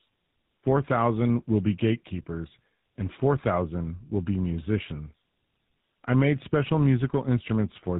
4,000 will be gatekeepers, and 4,000 will be musicians. I made special musical instruments for